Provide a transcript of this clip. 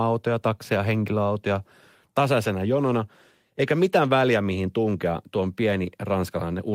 kuorma-autoja, takseja, henkilöautoja tasaisena jonona, eikä mitään väliä mihin tunkea tuon pieni ranskalainen